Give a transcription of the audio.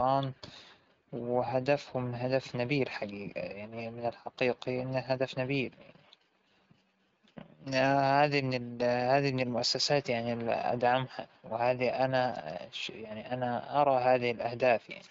الدعم، لو إن أهدافها واضحة وصريحة، ومتاكدين منها إن ما فى وراها أى أهداف ثانية، يعنى ناس أمينة المصارى اللى ياخذوها يودوها للجهة الصحيحة